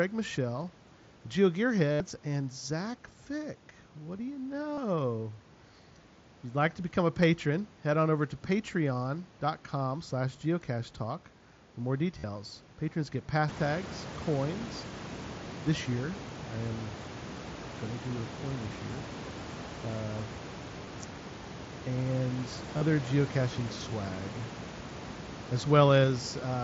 Michelle, the Geo Gearheads, and Zach Fick. What do you know? If you'd like to become a patron, head on over to patreon.com slash geocachetalk for more details. Patrons get path tags, coins. This year, I am going to do a coin this year. Uh, and other geocaching swag, as well as